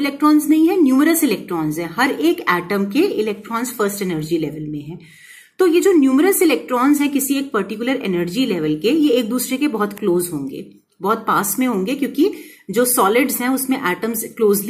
electrons नहीं है numerous electrons हैं हर एक एटम के इलेक्ट्रॉन्स फर्स्ट एनर्जी लेवल में है तो ये जो न्यूमरस इलेक्ट्रॉन्स हैं किसी एक पर्टिकुलर एनर्जी लेवल के ये एक दूसरे के बहुत क्लोज होंगे बहुत पास में होंगे क्योंकि जो सॉलिड्स हैं उसमें एटम्स क्लोजली